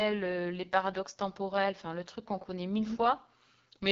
parallèle, les paradoxes temporels, enfin le truc qu'on connaît mille mmh. fois. Mais